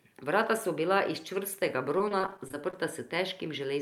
Vrata so bila iz čvrstega brona, zaprta s težkim